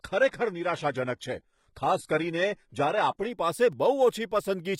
ખરેખર નિરાશાજનક છે, ખાસ કરીને જ્યારે આપણી પાસે બહુ ઓછી પસંદગી